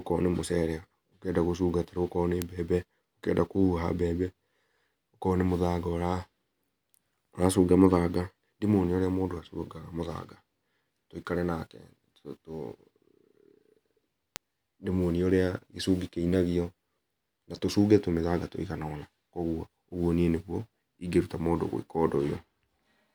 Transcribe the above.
korwo nĩ mũcere ũrenda gũcũnga o korwo ũrenda gũcũnga mbembe ũkĩenda kũhũha mbembe o korwo nĩ mũthanga ũracũnga mũthanga ndĩ mwũonĩe ũrĩa mũndũ acũngaga mũthanga tũĩkare nake ndĩmũonĩe ũrĩa gĩcũngĩ kĩinagio na tũcũnge tũmĩthanga tũigana ona ũgũo nĩ gũo niĩ ĩngĩrũta mũndũ gwĩka ũndũ ũyũ.